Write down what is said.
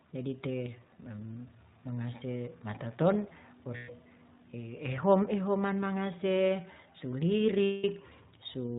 jadite mangase mataton ore ehom ehoman mangase, su lirik su